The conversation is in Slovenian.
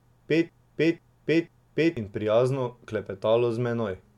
in prijazno klepetalo z menoj.